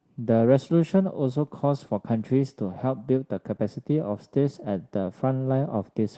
the resolution also calls for countries to help build the capacity of states at the front line of this